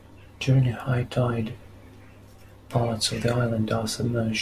During a high tide, parts of the island are submerged.